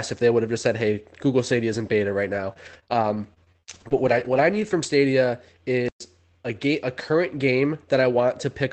if they would have just said, "Hey, Google Stadia is in beta right now." Um, but what I what I need from Stadia is a game, a current game that I want to pick